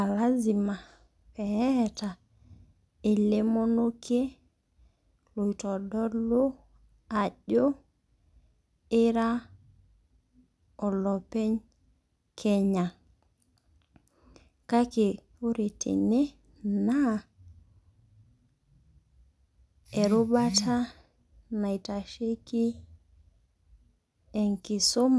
lazima peeta ele monieki oitodolu ajo ira olopeny Kenya. Kake ore tene naa orubata naitasheki enkisuma